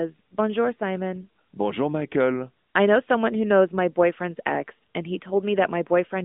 says, Bonjour, Simon. Bonjour, Michael. I know someone who knows my boyfriend's ex, and he told me that my boyfriend